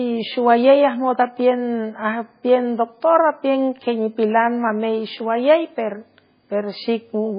xowayey ajmod apapiün doctor apiün que nipilan mamey xuwayey per xic